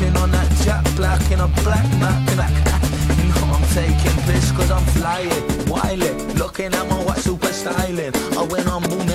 on that Jack Black in a black map in black hat. You know I'm taking piss, cause I'm flying, wild. Looking at my white super styling. I went on my mumble,